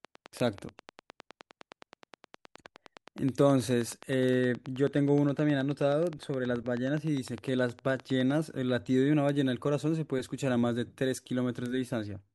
exacto. Entonces, eh, yo tengo uno también anotado sobre las ballenas y dice que las ballenas, el latido de una ballena al corazón se puede escuchar a más de 3 kilómetros de distancia.